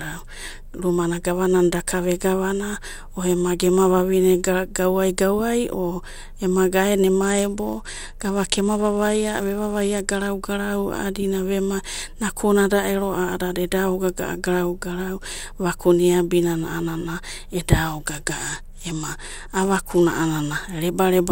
garau. Rumana gavanana daka vegavana o emaga ema vavine ga gawai gawai o emaga aenai ema ebo, gavaka ema vavaia ve vavaia garaugarau a'adina vemai nakudana ero a'ada eda aogaga'a garau garau vakuna iabinana a'anana eda aogaga'a. Ema a'a vakuna a'ana rebarebana